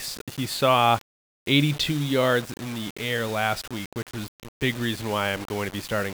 he saw 82 yards in the air last week, which was the big reason why I'm going to be starting